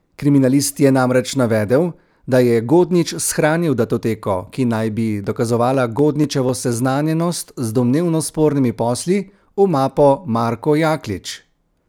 Kriminalist je namreč navedel, da je Godnič shranil datoteko, ki naj bi dokazovala Godničevo seznanjenost z domnevno spornimi posli, v mapo Marko Jaklič.